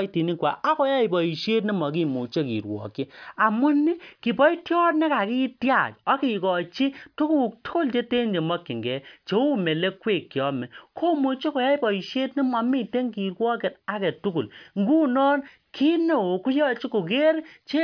kiboitinikwak akoyai boishet nemokimuche kirwokyi amunii kiboitiot nekakitiach akokiokochi tuguk tugul cheten chemokyinkee cheu melekwek cheome komuche koyai boishet nemomiten kirwoket agetugul ngunon kit neeo koyoche koker